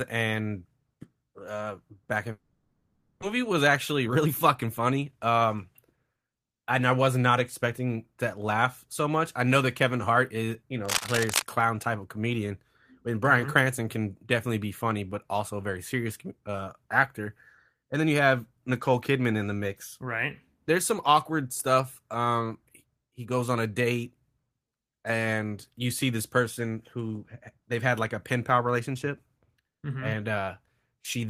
and uh, back and movie was actually really fucking funny. Um, and I was not expecting that laugh so much. I know that Kevin Hart is, you know, hilarious clown type of comedian, and Bryan mm-hmm. Cranston can definitely be funny, but also a very serious uh, actor. And then you have Nicole Kidman in the mix, right? there's some awkward stuff. Um, he goes on a date, and you see this person who they've had like a pen pal relationship, mm-hmm. and uh, she